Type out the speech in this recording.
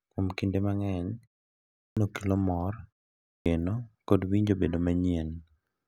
Kinde mang’eny, timno kelo mor, geno, kod winjo bedo manyien,